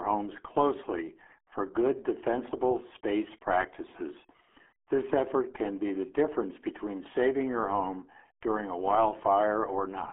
homes closely for good defensible space practices. This effort can be the difference between saving your home during a wildfire or not.